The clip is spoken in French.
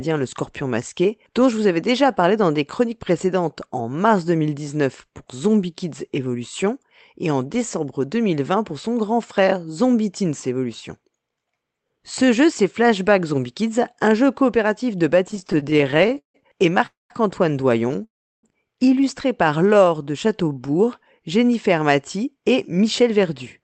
Le Scorpion Masqué, dont je vous avais déjà parlé dans des chroniques précédentes en mars 2019 pour Zombie Kids Evolution et en décembre 2020 pour son grand frère Zombie Teens Evolution. Ce jeu, c'est Flashback Zombie Kids, un jeu coopératif de Baptiste Deret et Marc-Antoine Doyon, illustré par Laure de Châteaubourg, Jennifer Maty et Michel Verdu,